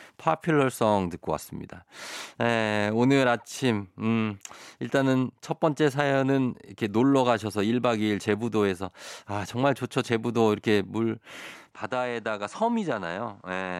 파퓰러송 듣고 왔습니다. 에, 오늘 아침 음, 일단은 첫 번째 사연은 이렇게 놀러 가셔서 1박 2일 제부도에서 아 정말 좋죠 제부도 이렇게 물 바다에다가 섬이잖아요. 예,